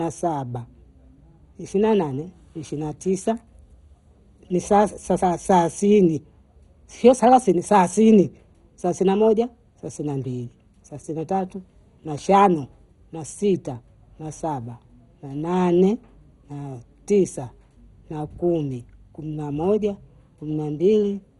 saba, ishina nane, ishina tisa, saasini sio salasini saasini, saasina moja, saasina mbili, saasina tatu, na shaano, na sita, na saba, na nane, na tisa, na kumi, kumi na moja, kumi na mbili,